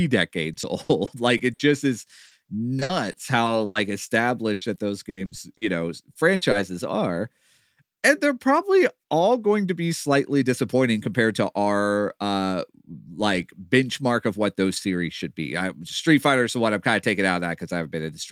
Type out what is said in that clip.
decades old. Like it just is nuts how like established that those games, you know, franchises are. And they're probably all going to be slightly disappointing compared to our uh like benchmark of what those series should be. I, Street Fighter is the one I'm kind of taking out of that because I haven't been the Street